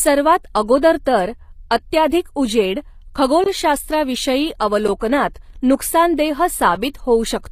सर्वात अगोदर तर अत्याधिक उजेड खगोलशास्त्राविषयी अवलोकनात नुकसानदेह साबित होउ शकतो.